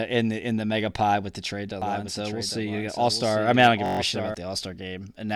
the in the in the mega pie with the trade deadline. So we'll see. All star. I mean, I don't give a shit about the All Star game, and